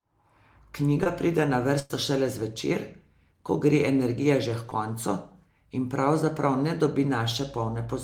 Knjiga pride na vrsto šele zvečer, ko gre energija že h koncu, in pravzaprav ne dobi naše polne